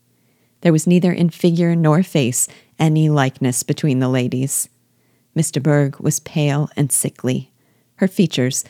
There was neither in figure nor face any likeness between the ladies. Miss De Bourgh was pale and sickly. Her features,